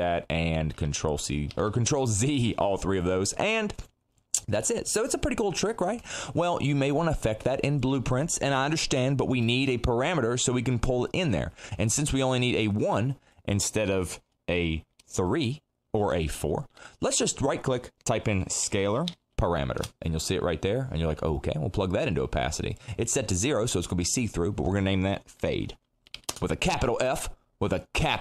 that, and control C, or control Z, all three of those, and that's it. So it's a pretty cool trick, right? Well, you may want to affect that in blueprints, and I understand, but we need a parameter so we can pull it in there. And since we only need a 1 instead of a 3 or a 4, let's just right-click, type in scalar parameter, and you'll see it right there, and you're like, okay, we'll plug that into opacity. It's set to 0, so it's going to be see-through, but we're going to name that fade with a capital F with a capital